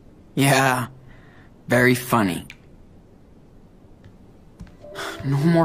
Yeah. Very funny. No more